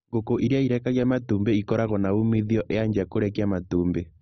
ngũkũ ĩrĩa ĩtekagia matumbĩ ĩkoragwo na umithio yanjia kũrekia matumbĩ.